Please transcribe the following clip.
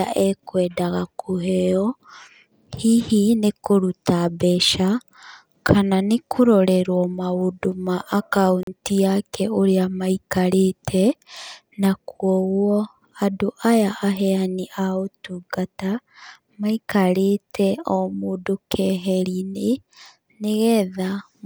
ekũendaga kũheeo. Hihi nĩ kũruta mbeca, kana nĩ kũrorerwo maũndũ ma akaunti yake, ũrĩa maikarĩte, na kwoguo, andũ aya aheani a ũtungata, maikarĩte o mũndũ keheri-inĩ, nĩgetha